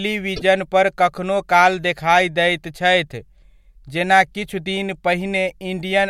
television पर कखनो काल देखाइ दैत छथि जेना किछु दिन पहिने इण्डियन